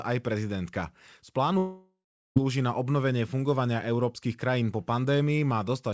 aj prezidentka. Z plánu slúži na obnovenie fungovania európskych krajín po pandémii, má dostať